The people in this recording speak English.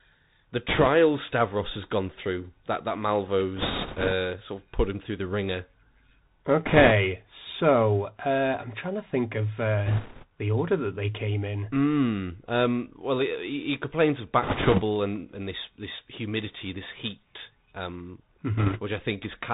the trials Stavros has gone through. That that Malvo's uh, sort of put him through the ringer. Okay, so uh, I'm trying to think of uh, the order that they came in. Mm, um, well, he, he, complains of back trouble and, and this this humidity, this heat. Um, mm-hmm. which I think is